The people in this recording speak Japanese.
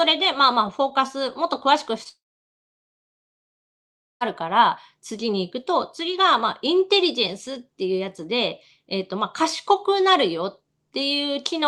れでまあまあフォーカス、もっと詳しく喋から、次に行くと、次がまあインテリジェンスっていうやつで、えっ、ー、とまあ賢くなるよっていう機能